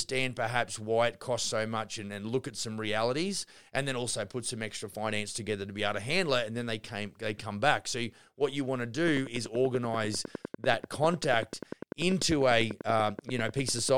understand perhaps why it costs so much and, and look at some realities and then also put some extra finance together to be able to handle it and then they came they come back so what you want to do is organize that contact into a um, you know piece of